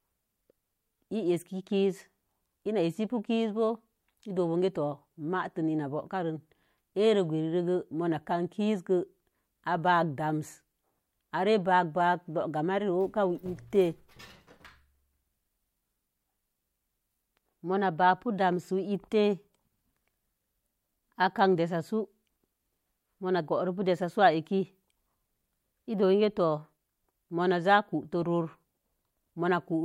i eski kiz, ina essipu kiz bo iɗook bonge to maatin ina bokaren, ire gweriro go, muma kam kizgo, a baak damsiree baak, baak dogga mariro óoka wee ittee a kampn desasu, muma goropu desasu a eki, do inge to, muna za kuto'ror muna kuu